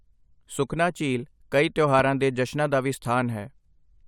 ਸੁਖਨਾ ਝੀਲ ਕਈ ਤਿਉਹਾਰਾਂ ਦੇ ਜਸ਼ਨਾਂ ਦਾ ਵੀ ਸਥਾਨ ਹੈ।